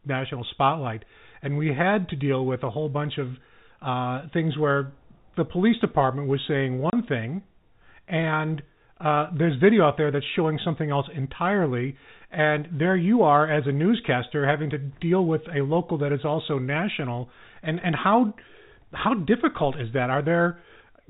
national spotlight, and we had to deal with a whole bunch of uh, things where the police department was saying one thing, and uh, there's video out there that's showing something else entirely. And there you are as a newscaster having to deal with a local that is also national. And and how how difficult is that? Are there